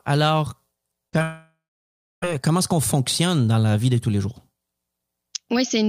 Alors, comment que comment est-ce qu'on fonctionne dans la vie de tous les jours? Oui, c'est une